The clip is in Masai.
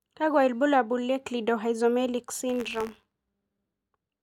kakwa ibulaul o Cleidorhizomelic syndrome.